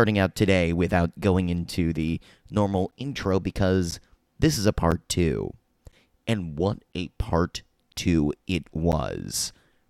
starting out today without going into the normal intro because this is a part two. And what a part two it was.